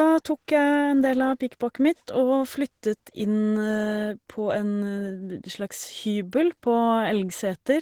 tok jeg en del av pikkpakket mitt og flyttet inn på en bd slags hybel på Elgseter.